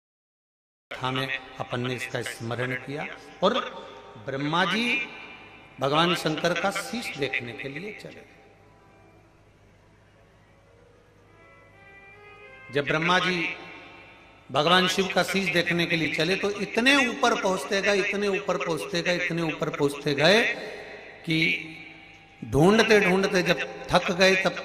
किया कथा में अपन ने इसका स्मरण किया और ब्रह्मा जी भगवान शंकर का शीश देखने के लिए चले जब ब्रह्मा जी भगवान शिव का शीश देखने के लिए चले तो इतने ऊपर पहुंचते गए इतने ऊपर पहुंचते गए इतने ऊपर पहुंचते गए कि ढूंढते ढूंढते जब थक गए तब